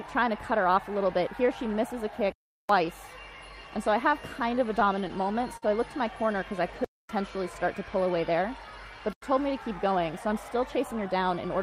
trying to cut her off a little bit. Here she misses a kick twice. And so I have kind of a dominant moment. So I look to my corner because I could potentially start to pull away there. But told me to keep going. So I'm still chasing her down in order